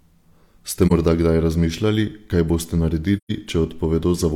Ste morda kdaj razmišljali, kaj boste naredili, če odpovedo